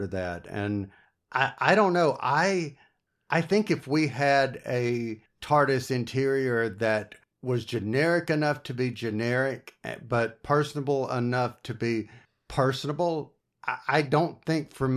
to that. And I, I don't know. I, I think if we had a TARDIS interior that was generic enough to be generic, eh, but personable enough to be personable, I, don't think for